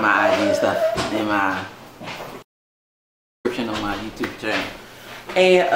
my IG and stuff in my description on my YouTube channel. And